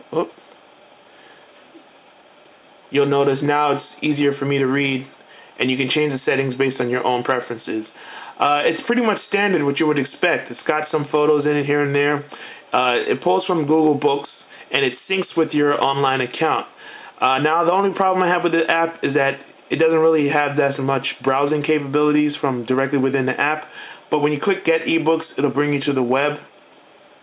whoop, you'll notice now it's easier for me to read and you can change the settings based on your own preferences. Uh, it's pretty much standard what you would expect. It's got some photos in it here and there. Uh, it pulls from Google Books and it syncs with your online account. Uh, now the only problem I have with the app is that it doesn't really have that much browsing capabilities from directly within the app. But when you click get ebooks, it'll bring you to the web